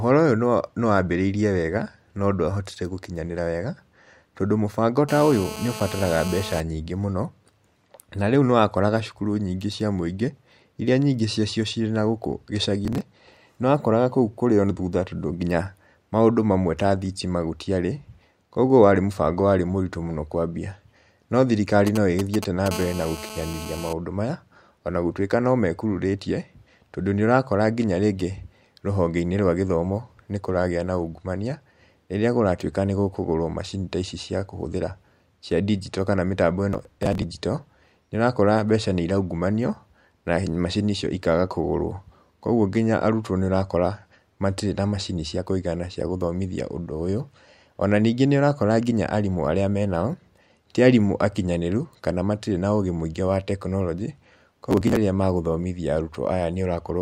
Uhoro ũyũ nĩ wambĩrĩire wega, no ndwahotire gũkinyanĩra wega. tondũ mũbango ta ũyũ nĩ ũbataraga mbeca nyingĩ mũno. Na rĩu nĩ wakoraga cukuru nyingĩ cia mũingĩ, iria nyingĩ cia cio cirĩ na gũkũ gĩcagi-inĩ, nĩ wakoraga kũu kũrĩ o thutha tondũ nginya maũndũ mamwe ta thitima gũtiarĩ. Kogwo warĩ mũbango warĩ mũrito mũno kwambia. No thirikari no ĩgithiĩte na mbere na gũkinyanĩria maũndũ maya, ona gũtuĩka no mekururĩtie, tondũ nĩ ũrakora nginya rĩngĩ rũhonge-inĩ rwa gĩthomo nĩ kũragĩa na ungumania, rĩrĩa kũratwĩka nĩ gũkũgũrwo macini ta icia cia kũhũthĩra, cia ndigito kana mĩtambo ĩno ya ndigito, nĩ ũrakora mbeca nĩ iraungumanio, na macini icio ikaga kũgũrwo. Kogwo nginya arutwo nĩ ũrakora matirĩ na macini cia kũigana cia gũthomithia ũndũ ũyũ. Ona ningĩ nĩ ũrakora nginya arimũ arĩa menao, ti arimũ akinyanĩru, kana matirĩ na ũge mũingĩ wa tekinorinjĩ. Koguo nginya rĩrĩa magũthomithia arutwo aya nĩ ũrakorwo